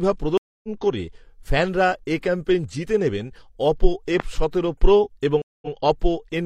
প্রদর্শন করে ফ্যানরা এ ক্যাম্পেইন জিতে নেবেন অপো এফ সতেরো প্রো এবং অপো